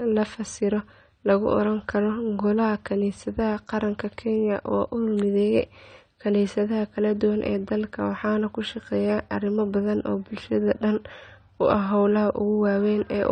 la fasiro lagu oran karo golaha kaniisadaha qaranka kenya waa urur mideeya kaniisadaha kala duwan ee dalka waxaana uu ka shaqeeyaa arrimo badan oo bulshada dan u ah howlaha ugu waaweyn ee